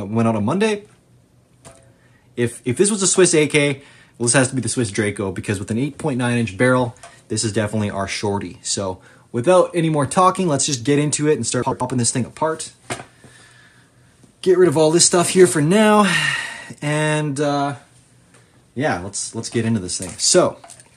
that went out on Monday. If, if this was a Swiss AK, well, this has to be the Swiss Draco because with an 8.9 inch barrel, this is definitely our shorty. So without any more talking, let's just get into it and start popping this thing apart get rid of all this stuff here for now. And uh, yeah, let's, let's get into this thing. So